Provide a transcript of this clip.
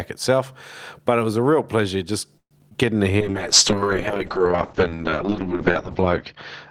itself. But it was a real pleasure just getting to hear Matt's story, how he grew up, and a little bit about the bloke.